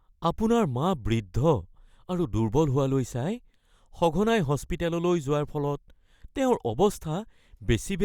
আপোনাৰ মা বৃদ্ধ আৰু দুৰ্বল হোৱালৈ চাই, সঘনাই হস্পিটেললৈ যোৱাৰ ফলত তেওঁৰ অৱস্থা বেছি